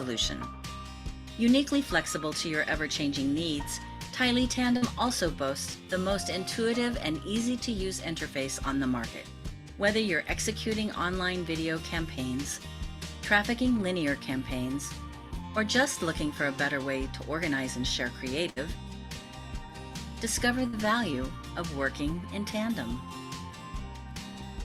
solution. Uniquely flexible to your ever changing needs, Tylie Tandem also boasts the most intuitive and easy to use interface on the market. Whether you're executing online video campaigns, trafficking linear campaigns, or just looking for a better way to organize and share creative, discover the value of working in tandem.